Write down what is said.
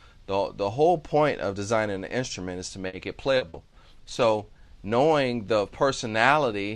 The, the whole point of designing an instrument is to make it playable. So knowing the personality